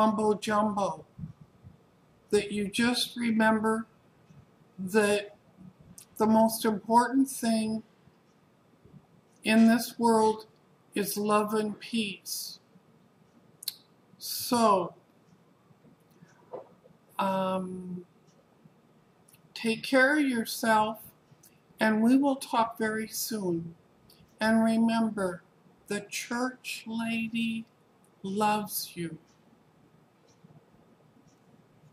mumbo jumbo that you just remember that the most important thing in this world is love and peace. So, um, take care of yourself, and we will talk very soon. And remember, the church lady loves you.